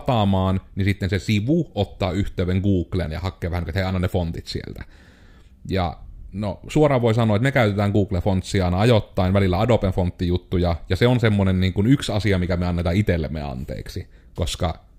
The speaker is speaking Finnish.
lataamaan, niin sitten se sivu ottaa yhteyden Googleen ja hakkee vähän, että hei, anna ne fontit sieltä. Ja no, suoraan voi sanoa, että me käytetään Google Fontsia aina ajoittain, välillä Adobe fonttijuttuja, ja se on semmoinen niin kuin yksi asia, mikä me annetaan itsellemme anteeksi, koska